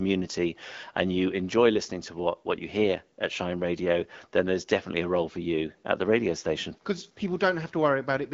community, and you enjoy listening to what, what you hear at Shine Radio, then there's definitely a role for you at the radio station. Because people don't have to worry about it